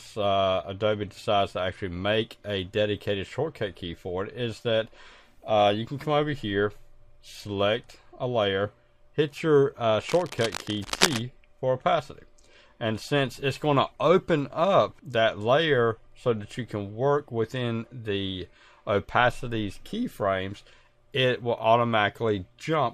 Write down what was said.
uh, Adobe decides to actually make a dedicated shortcut key for it, is that uh, you can come over here, select a layer, hit your uh, shortcut key T for opacity. And since it's going to open up that layer so that you can work within the opacities keyframes, it will automatically jump